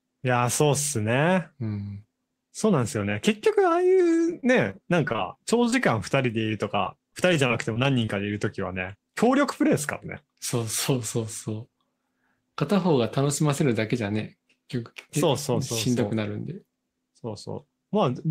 や、そうっすね。うん。そうなんですよね。結局、ああいうね、なんか、長時間二人でいるとか、二人じゃなくても何人かでいるときはね、協力プレイですからね。そうそうそうそう。片方が楽しませるだけじゃね、結局、そうそうそうしんどくなるんで。そうそう。まあ、